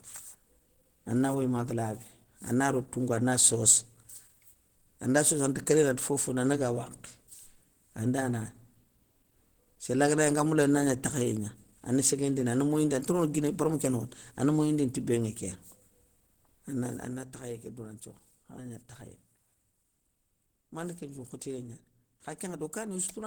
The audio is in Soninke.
ana woyi maga labé ana ro toungo ana soso anda soso anti kéréné anti fofono ana daga wankhi, anda na ri séla ganagni anga moula ana gna takhayé gna, ane séguéndina ane moyindi ante rono guiné barme ké nokho dé, ane moyindini ti béŋé kéya, ana takhayé ké doura nthioro ana gna takhayé. Mane kén ndji nŋotoyé gnani kha kén nŋwakhati okani i soutouranto